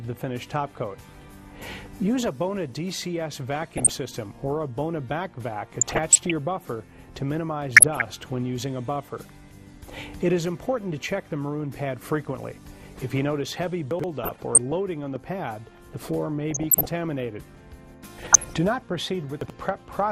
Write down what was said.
of the finished top coat. Use a Bona DCS vacuum system or a Bona back vac attached to your buffer to minimize dust when using a buffer. It is important to check the maroon pad frequently. If you notice heavy buildup or loading on the pad, the floor may be contaminated. Do not proceed with the prep